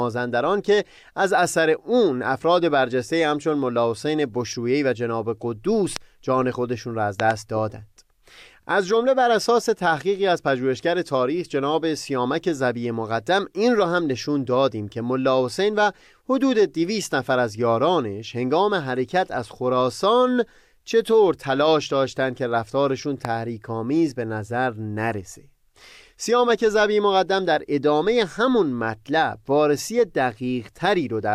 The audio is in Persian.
مازندران که از اثر اون افراد برجسته همچون ملا حسین و جناب قدوس جان خودشون را از دست دادند از جمله بر اساس تحقیقی از پژوهشگر تاریخ جناب سیامک زبی مقدم این را هم نشون دادیم که ملا حسین و حدود 200 نفر از یارانش هنگام حرکت از خراسان چطور تلاش داشتند که رفتارشون تحریکامیز به نظر نرسه سیامک زبی مقدم در ادامه همون مطلب وارسی دقیق تری رو در